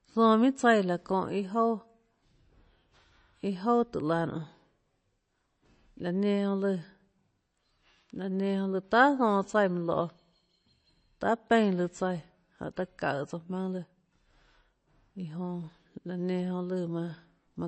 zonãminhà tsaíã laã çónhã iâ jouà iâ jouà tùhå laã nonê laã nenã jonã lùã laã nenã jonã lùã tahà zonãtsaíã mønã loê tahà peínã lùã tsaíã taã çaùhå tsouã jmaønâ lùã iã jonã laã nenã jonã lùã manã manã